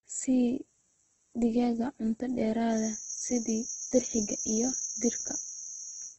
Sii digaagga cunto dheeraad ah sida dirxiga iyo diirka.